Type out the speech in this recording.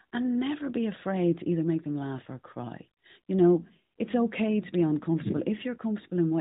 and never be afraid to either make them laugh or cry. You know, it's okay to be uncomfortable. mm If you're comfortable in what